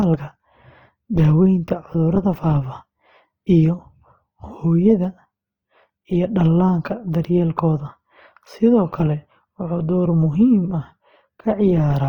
daaweynta cudurrada faafa, iyo hooyada iyo dhallaanka daryeelkooda. Sidoo kale, wuxuu door muhiim ah ka ciyaaraa